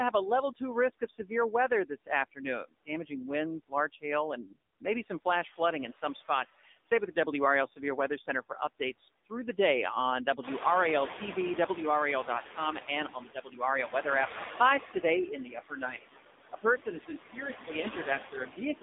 have a level two risk of severe weather this afternoon, damaging winds, large hail, and maybe some flash flooding in some spots. Stay with the WRAL Severe Weather Center for updates through the day on WRAL TV, WRAL.com, and on the WRAL weather app. Highs today in the upper 90s. A person has been seriously injured after a vehicle